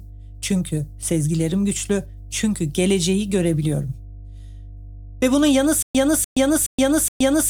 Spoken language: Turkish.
çünkü sezgilerim güçlü, çünkü geleceği görebiliyorum. Ve bunun yanı